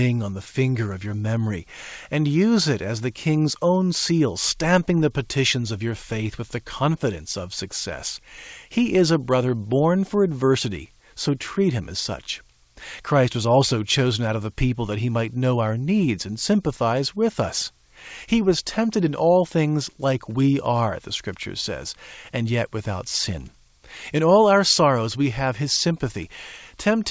ring on the finger of your memory, and use it as the King's own seal, stamping the petitions of your faith with the confidence of success. He is a brother born for adversity, so treat him as such. Christ was also chosen out of the people that he might know our needs and sympathize with us. He was tempted in all things like we are, the Scripture says, and yet without sin. In all our sorrows we have his sympathy,